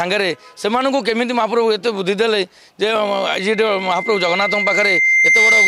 ସାଙ୍ଗରେ ସେମାନଙ୍କୁ କେମିତି ମହାପ୍ରଭୁ ଏତେ ବୁଦ୍ଧି ଦେଲେ ଯେ ଆଜି ମହାପ୍ରଭୁ ଜଗନ୍ନାଥଙ୍କ ପାଖରେ ଏତେ ବଡ଼